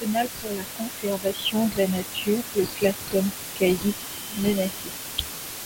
pour la conservation de la nature le classe comme quasi-menacé.